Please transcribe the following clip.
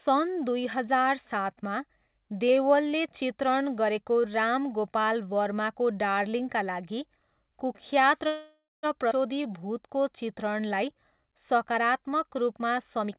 सन् दुई हजार सातमा, देवलले चित्रण गरेको राम गोपाल वर्माको डार्लिङ्गका लागि कुख्यात र प्रतिशोधी भूतको चित्रणलाई सकारात्मक रूपमा समीक्षा